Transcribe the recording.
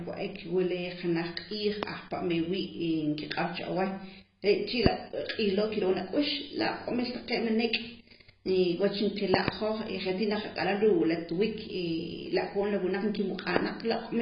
wa'ak wula janaj q'iij ahpa' meer wii' nkiq'ar cha aweh re' chii' la q'iij loo' kiroo nak'ux la aq'omil taqee' manek wach nqila' hoj je' tii naqaq'aram hoj ruu' la tiwik la'koon la winaq nkimuq'aa naq la aq'omil